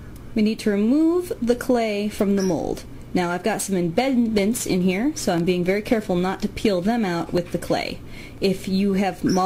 We need to remove the clay from the mold. Now I've got some embedments in here, so I'm being very careful not to peel them out with the clay. If you have